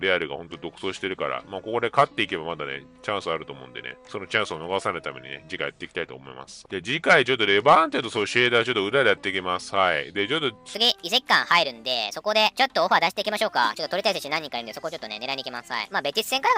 レアルがほんと独走してるから、まあここで勝っていけばまだね、チャンスあると思うんでね、そのチャンスを逃さないためにね、次回やっていきたいと思います。で、次回ちょっとレバンテとソシエダちょっと裏でやっていきます。はい。で、ちょっと次、移籍館入るんで、そこでちょっとオファー出していきましょうか。ちょっと取りたい選手何人かいるんで、そこちょっとね、狙いに行きます。はい。まあベティス戦からか